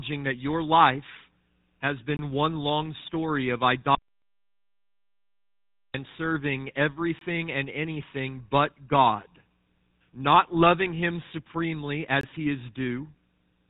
that your life has been one long story of idolatry, and serving everything and anything but God, not loving Him supremely as He is due,